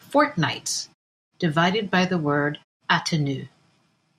"fortnights", divided by the word "atenoux".